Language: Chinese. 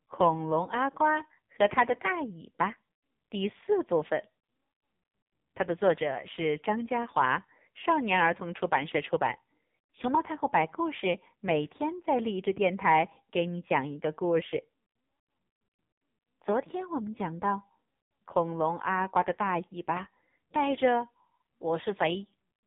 恐龙阿瓜和他的大尾巴》第四部分。它的作者是张家华，少年儿童出版社出版。熊猫太后摆故事，每天在荔枝电台给你讲一个故事。昨天我们讲到恐龙阿瓜的大尾巴，带着我是谁，